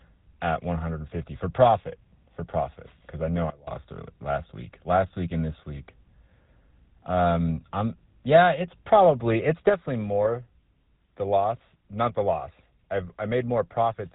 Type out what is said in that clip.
at 150 for profit, for profit, because I know I lost last week, last week and this week. Um, I'm yeah, it's probably it's definitely more the loss, not the loss. I've I made more profit